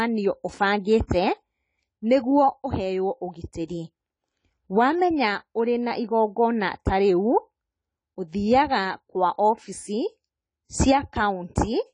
ũbangĩte nĩguo ũheywo ũgitĩri. Wamenya wĩna igongona ta rĩu ũthiaga kwa obici cia kauntĩ